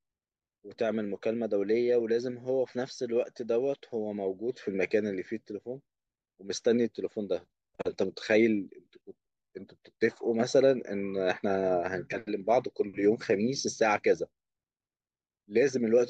وتعمل مكالمة دولية ولازم هو في نفس الوقت دوت هو موجود في المكان اللي فيه التليفون ومستني التليفون ده فانت متخيل انتوا انتوا بتتفقوا مثلا ان احنا هنكلم بعض كل يوم خميس الساعه كذا لازم الوقت